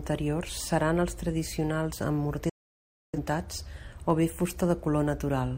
interiors seran els tradicionals amb morter pintats, o bé fusta de color natural.